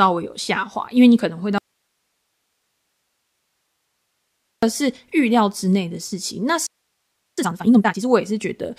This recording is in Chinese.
微有下滑，因为你可能会到个是预料之内的事情。那市场的反应那么大，其实我也是觉得